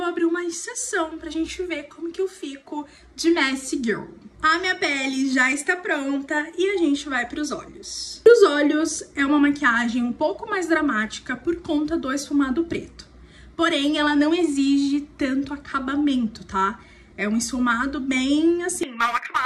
vou abrir uma exceção pra gente ver como que eu fico de messy Girl. A minha pele já está pronta e a gente vai pros olhos. Os olhos é uma maquiagem um pouco mais dramática por conta do esfumado preto. Porém, ela não exige tanto acabamento, tá? É um esfumado bem assim, mal acabado